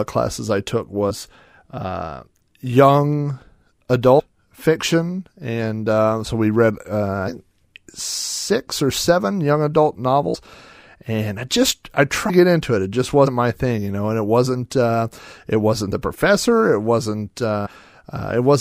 classes I took was uh, young adult fiction. And uh, so we read, uh, I think, six or seven young adult novels and I just I tried get into it. It just wasn't my thing, you know. And it wasn't uh, it wasn't the professor. It wasn't uh, uh, it wasn't